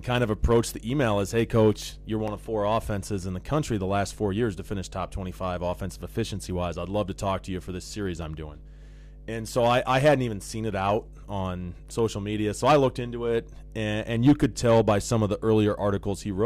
kind of approached the email as, "Hey coach, you're one of four offenses in the country the last 4 years to finish top 25 offensive efficiency-wise. I'd love to talk to you for this series I'm doing." And so I, I hadn't even seen it out on social media. So I looked into it and, and you could tell by some of the earlier articles he